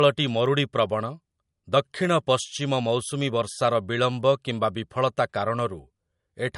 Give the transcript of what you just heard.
ମରୁଡ଼ି ପ୍ରବଣ, ଦକ୍ଷିଣ-ପଶ୍ଚିମ ମୌସୁମୀ ବର୍ଷାର ବିଳମ୍ବ କିମ୍ବା ବିଫଳତା କାରଣରୁ